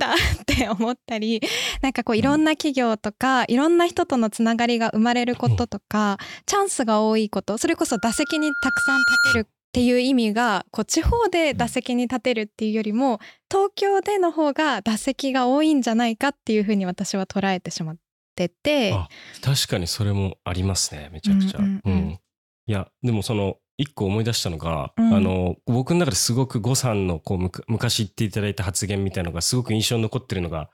だって思ったりなんかこういろんな企業とか、うん、いろんな人とのつながりが生まれることとか、うん、チャンスが多いことそれこそ打席にたくさん立てる、っていう意味がこう地方で打席に立てるっていうよりも東京での方が打席が多いんじゃないかっていうふうに私は捉えてしまっってて確かにそれもありますねめちゃくちゃ。うん、うんいやでもその一個思い出したのが、うん、あの僕の中ですごく呉さんのこう昔言っていただいた発言みたいのがすごく印象に残ってるのが